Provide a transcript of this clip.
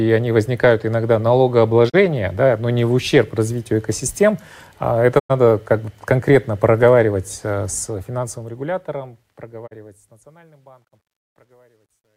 они возникают иногда налогообложения, да, но не в ущерб развитию экосистем, а это надо как бы конкретно проговаривать э, с финансовым регулятором, проговаривать с Национальным банком, проговаривать э,